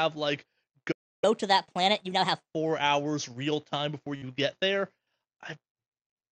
like go to that planet, you now have four hours real time before you get there. I